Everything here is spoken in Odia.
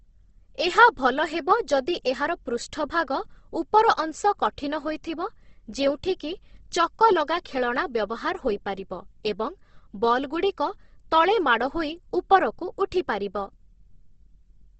ଏହା ଭଲ ହେବ ଯଦି ଏହାର ପୃଷ୍ଠଭାଗ ଉପରଅଂଶ କଠିନ ହୋଇଥିବ, ଯେଉଁଠିକି ଚକଲଗା ଖେଳଣା ବ୍ୟବହାର ହୋଇପାରିବ ଏବଂ ବଲ୍‌ଗୁଡ଼ିକ ତଳେ ମାଡ଼ ହୋଇ ଉପରକୁ ଉଠିପାରିବ ।